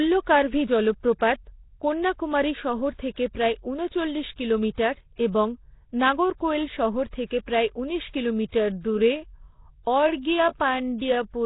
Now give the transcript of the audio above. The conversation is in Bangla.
উল্লকার্ভি জলপ্রপাত, কন্যাকুমারী শহর থেকে প্রায় ঊনচল্লিশ কিলোমিটার, এবং নাগরকোয়েল শহর থেকে প্রায় ঊনিশ কিলোমিটার দূরে, অড়গিয়াপাণ্ডিয়াপুরম